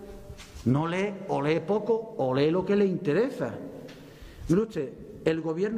no lee o lee poco o lee lo que le interesa. Mire usted, el gobierno